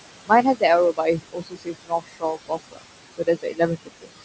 mine has the arrow but it also says North Shore Golf Club so that's the eleventh difference